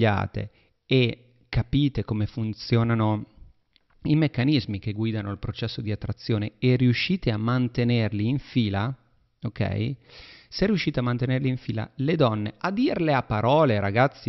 svegliate e capite come funzionano i meccanismi che guidano il processo di attrazione e riuscite a mantenerli in fila, ok? Se riuscite a mantenerli in fila, le donne, a dirle a parole, ragazzi,